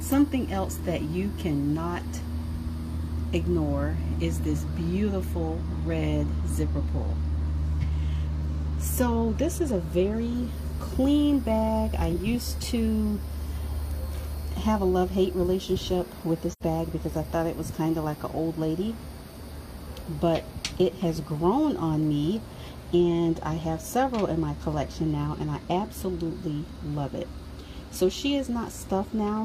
something else that you cannot ignore is this beautiful red zipper pull. So this is a very clean bag. I used to have a love-hate relationship with this bag because I thought it was kind of like an old lady. But it has grown on me and I have several in my collection now and I absolutely love it. So she is not stuffed now,